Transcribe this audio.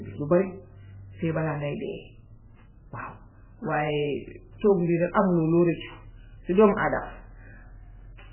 bi lu bari. Fee balaa ngay dee waaw. Waaye toog nii rekk amuloo loo réccu si doom aadama